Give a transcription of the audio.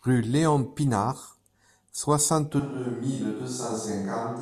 Rue Léon Pinart, soixante-deux mille deux cent cinquante